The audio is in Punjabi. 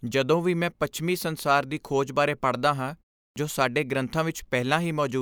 ਜਦੋਂ ਵੀ ਮੈਂ ਪੱਛਮੀ ਸੰਸਾਰ ਦੀ "ਖੋਜ" ਬਾਰੇ ਪੜ੍ਹਦਾ ਹਾਂ ਜੋ ਸਾਡੇ ਗ੍ਰੰਥਾਂ ਵਿੱਚ ਪਹਿਲਾਂ ਹੀ ਮੌਜੂਦ